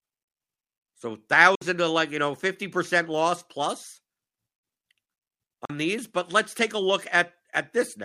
so thousand to like, you know, 50% loss plus on these. But let's take a look at at this